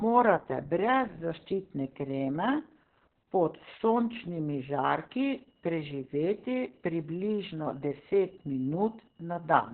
morate brez zaščitne kreme pod sončnimi žarki preživeti približno deset minut na dan.